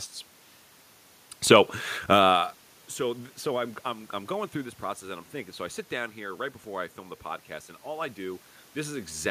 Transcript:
so, uh, so so I'm I'm I'm going through this process and I'm thinking. So I sit down here right before I film the podcast, and all I do, this is exactly